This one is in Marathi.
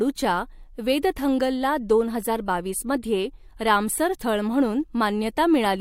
वेदथंगलला दोन हजार बावीस मध्ये रामसर स्थळ म्हणून मान्यता मिळाली